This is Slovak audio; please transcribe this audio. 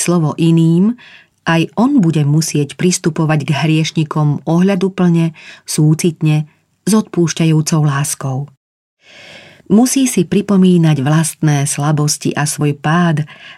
slovo iným, aj on bude musieť pristupovať k hriešnikom ohľaduplne, súcitne, s odpúšťajúcou láskou musí si pripomínať vlastné slabosti a svoj pád,